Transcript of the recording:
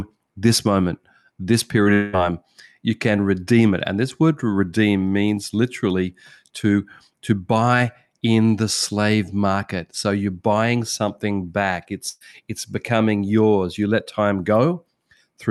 this moment, this period time. You can redeem it. And this word redeem means literally to to buy in the slave market. So you're buying something back. It's it's becoming yours. You let time go through